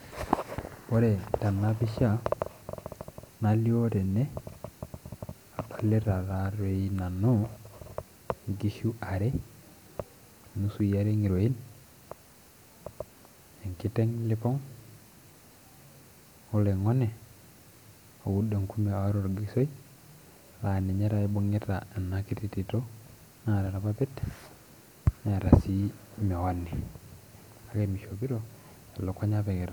Ore tena pisha nalio tene adolita taatoi nanu inkishu are inusui are ng'iroin enkiteng lipong oloing'oni oudo enkume oota orgisoi laa ninye taata ibung'ita ena kiti tito naata irpapit neeta sii miwani kake mishopito elukunya epikita